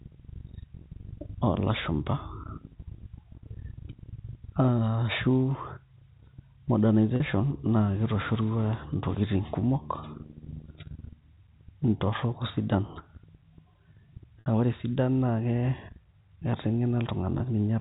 oolashumpa aashu modernization naa ketoshorua ntokitin kumok, ntorok o sidan, aa ore sidan naa ketengena iltunganak